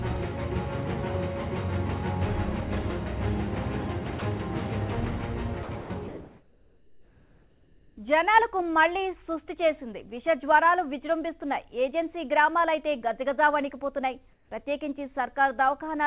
జనాలకు మళ్లీ సుస్థి చేసింది విష జ్వరాలు విజృంభిస్తున్నాయి ఏజెన్సీ గ్రామాలైతే గజగజా వణికిపోతున్నాయి ప్రత్యేకించి సర్కార్ దవాఖానాల్లో